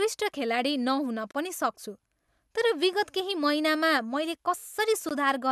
उत्कृष्ट खेलाडी नहुन पनि सक्छु तर विगत केही महिनामा मैले कसरी सुधार